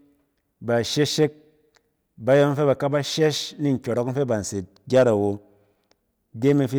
ba sheshek bayɔng fɛ b aka ba shesh naton nkyɔrɔk fi da nse gyat awo, i de me dong fi